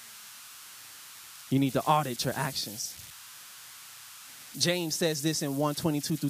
You need to audit your actions. James says this in 122 through